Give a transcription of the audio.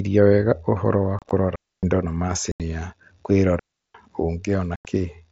wega ũhoro wa kũrora indo ma macini ya kwĩrorera, ũngĩona kĩ?